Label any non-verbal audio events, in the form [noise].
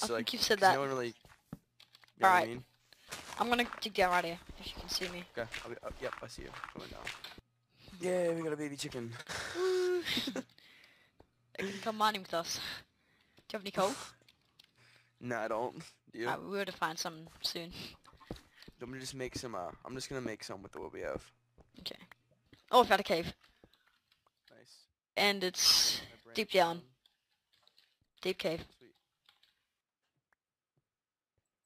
I so, think like, you said that. No one really. You know All right. I mean? I'm gonna get out of here if you can see me. Okay. Be, uh, yep, I see you. Coming down. Yeah, we got a baby chicken. [laughs] can come mining with us. Do you have any coal? [laughs] no, nah, I don't. Do you? Uh, we to find some soon. I'm gonna just make some. Uh, I'm just gonna make some with what we have. Okay. Oh, I found a cave. Nice. And it's deep down. down. Deep cave. Sweet.